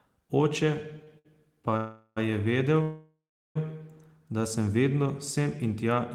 Oče pa je vedel, da sem vedno, sem in tja,